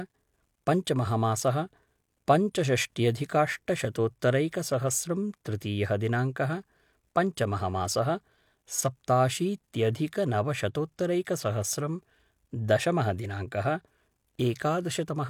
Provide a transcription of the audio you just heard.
पञ्चमः मासः पञ्चषष्ट्यधिकाष्टशतोत्तरैकसहस्रं तृतीयः दिनाङ्कः पञ्चमः मासः सप्ताशीत्यधिकनवशतोत्तरैकसहस्रं दशमः दिनाङ्कः एकादशतमः